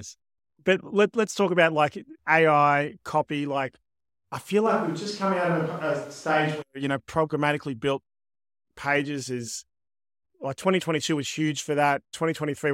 But let, let's talk about like AI copy. Like, I feel like we've just come out of a, a stage where, you know, programmatically built pages is like 2022 was huge for that. 2023,